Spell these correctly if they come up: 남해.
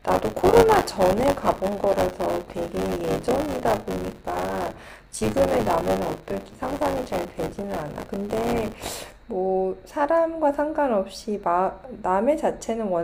나도 코로나 전에 가본 거라서 되게 예전이다 보니까 지금의 남에는 어떨지 상상이 잘 되지는 않아. 근데 뭐 사람과 상관없이 마, 남의 자체는